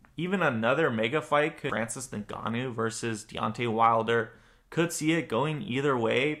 even another mega fight could Francis Ngannou versus Deontay Wilder. Could see it going either way.